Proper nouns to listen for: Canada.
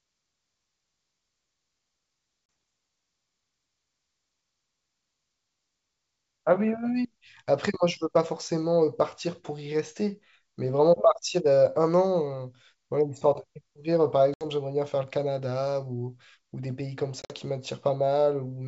Ah oui, oui, oui. Après, moi, je ne veux pas forcément euh, partir pour y rester, mais vraiment partir euh, un an, euh, voilà, histoire de découvrir. Euh, Par exemple, j'aimerais bien faire le Canada ou, ou des pays comme ça qui m'attirent pas mal, ou